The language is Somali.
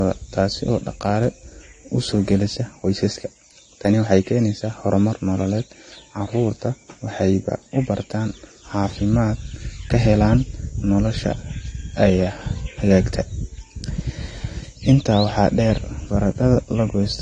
taas oo dhaqaale u soo geliya qoysaska. Tani waxay keenaysaa horumar nololeed, carruurta wax bay u bartaan, caafimaad ayaa la helaa, nolosha ayaa hagaagta. Intaa waxaa dheer, baradhada la goostay